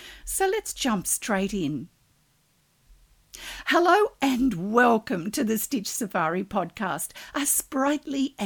So let's jump straight in. Hello and welcome to the Stitch Safari podcast, a sprightly